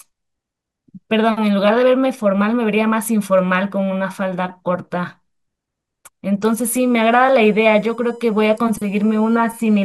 perdón, en lugar de verme formal, me vería más informal con una falda corta. Entonces sí, me agrada la idea. Yo creo que voy a conseguirme una similar